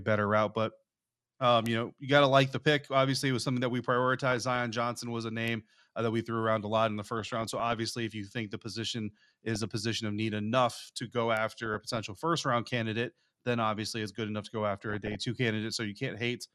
better route, but. Um, you know, you got to like the pick. Obviously, it was something that we prioritized. Zion Johnson was a name uh, that we threw around a lot in the first round. So obviously, if you think the position is a position of need enough to go after a potential first round candidate, then obviously it's good enough to go after a day two candidate. So you can't hate